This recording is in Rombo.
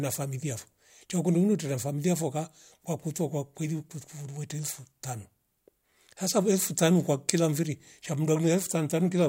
na familia vo chiokundu tura famlia voka wakuto kwakweli kururu wetemfo tano hasa elfu tano kwa kila mfiviri shamdo gile elfu tano tano kila